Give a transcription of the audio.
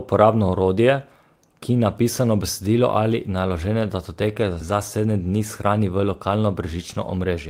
uporabno orodje, ki napisano besedilo ali naložene datoteke za sedem dni shrani v lokalno brezžično omrežje.